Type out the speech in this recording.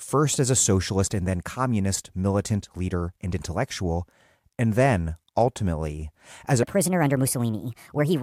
First as a socialist and then communist militant leader and intellectual, and then, ultimately, as a prisoner under Mussolini, where he